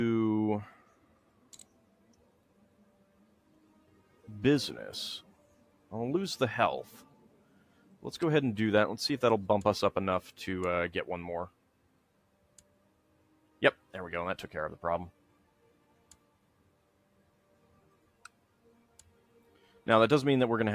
to business. I'll lose the health. Let's go ahead and do that. Let's see if that'll bump us up enough to uh, get one more. Yep, there we go. That took care of the problem. Now, that does mean that we're going to